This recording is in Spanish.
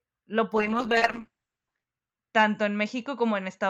lo pudimos ver tanto en México como en Estados